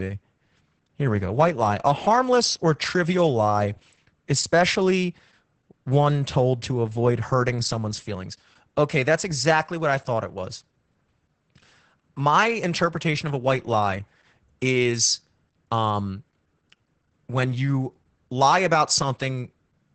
be. Here we go. White lie. A harmless or trivial lie, especially one told to avoid hurting someone's feelings. Okay, that's exactly what I thought it was. My interpretation of a white lie is um, when you lie about something